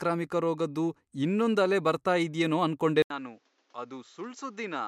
ಸಾಂಕ್ರಾಮಿಕ ರೋಗದ್ದು ಇನ್ನೊಂದ್ ಅಲೆ ಬರ್ತಾ ಇದ್ಯೇನೋ ಅನ್ಕೊಂಡೆ ನಾನು. ಅದು ಸುಳ್ಳ್ ಸುದ್ದಿನಾ?!